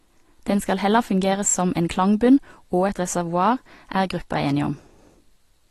Den skal heller fungere som en klangbunn, og et reservoar, er gruppa enig om.